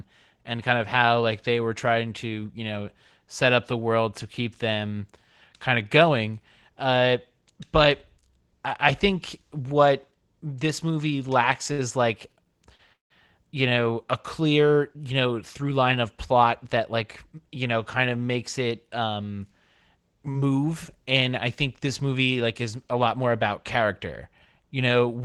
and kind of how like they were trying to you know set up the world to keep them kind of going. Uh, but I think what this movie lacks is like you know a clear you know through line of plot that like you know kind of makes it um move and i think this movie like is a lot more about character you know